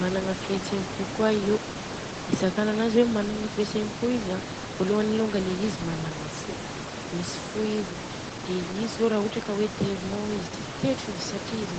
managna fihetseham-po koa io. Izakàna ananjy hoa managna fihetseham-po izy a voaloany alôngany izy managna fo, misy fo izy. Dia izy zô ra ohatra ka terinô izy dia tetra izy satria izy